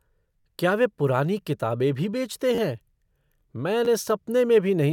क्या वे पुरानी किताबें भी बेचते हैं। मैंने सपने में भी नहीं